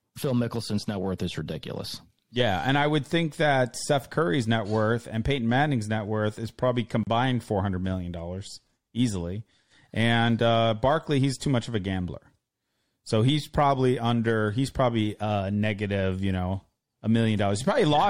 Phil Mickelson's net worth is ridiculous. Yeah, and I would think that Steph Curry's net worth and Peyton Manning's net worth is probably combined four hundred million dollars easily. And uh, Barkley, he's too much of a gambler, so he's probably under. He's probably uh, negative, you know, a million dollars. He probably lost